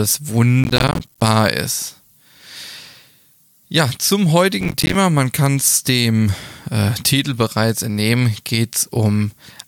alles wunderbar ist. Ja, zum heutigen Thema, man kann es dem äh, Titel bereits entnehmen, geht es um